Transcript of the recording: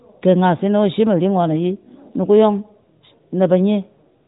Ke angas yiny yo ashim aringon ayi, ni kuyɔng na ba nye.